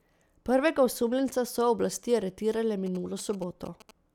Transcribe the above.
Prvega osumljenca so oblasti aretirale minulo soboto.